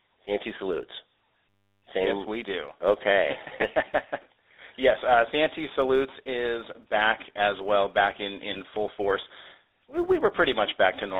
Santee Salutes. Same. Yes, we do. Okay. yes, uh, Santee Salutes is back as well, back in, in full force we, we were pretty much back to